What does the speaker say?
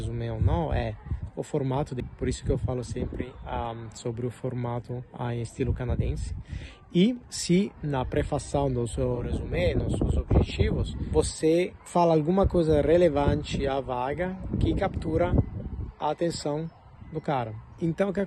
resumo ou não é o formato por isso que eu falo sempre um, ah, sobre o formato uh, em estilo canadense. E se na prefação do seu resumo, nos seus objetivos, você fala alguma coisa relevante à vaga que captura a atenção do cara. Então o que